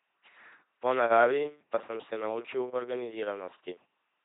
Po naravi pa sem se naučil organiziranosti.